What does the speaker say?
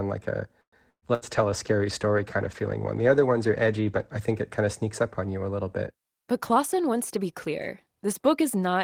like a let's tell a scary story kind of feeling one. The other ones are edgy, but I think it kind of sneaks up on you a little bit. But Klassen wants to be clear. This book is not